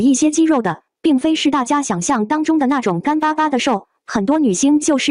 一些肌肉的，并非是大家想象当中的那种干巴巴的瘦。很多女星就是